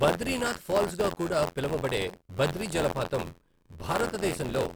Badrinath falls గా కూడా పిలువబడే బద్రి జలపాతం భారతదేశంలో